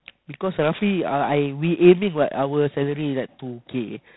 because roughly uh I we aiming our salary like two K